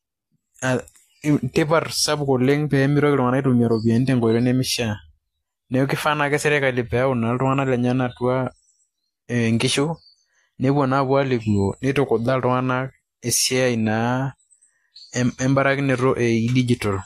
tipat sapuk oleng pee mitoki iltung'anak aitumia impesai tenkoitoi nemishaa. Neeku kifaa naake sirkali peeyau iltung'anak leyenak atua inkishu nepuo naa apuo alikio nitujaa iltung'anak esiai naa embarikinoto o dijital.